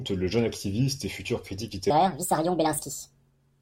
le jeune activiste et futur critique littéraire Vissarion Belinski.